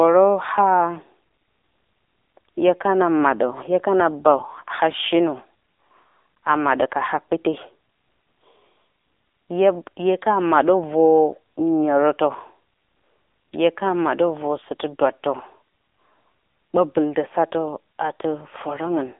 fǝrǝ haa yekana madǝ yakane bǝ a shinǝ a madǝ ka hakpite hye ka madǝ vǝr nyirǝtǝ hye ka maɗǝ vǝr sɨtɨ dwattǝ ɓǝ bɨl satǝ adɨ fǝrǝngɨn